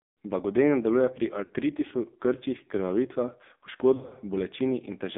Blagodejno deluje pri artritisu, krčih, krvavitvah, poškodbah, bolečini in